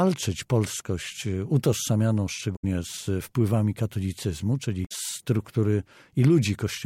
zwalczyć polskość utożsamianą szczególnie z wpływami katolicyzmu, czyli struktury i ludzi Kościoła